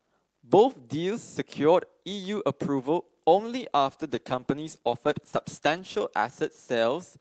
both deals secured E U approval only after the companies offered substantial asset sales